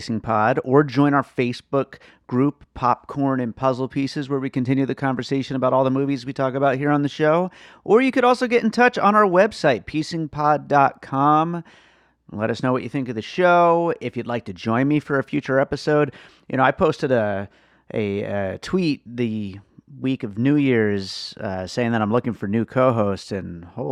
Pod or join our Facebook group, Popcorn and Puzzle Pieces, where we continue the conversation about all the movies we talk about here on the show. Or you could also get in touch on our website, piecingpod.com. Let us know what you think of the show. If you'd like to join me for a future episode, you know, I posted a a, a tweet the week of New Year's uh, saying that I'm looking for new co-hosts, and holy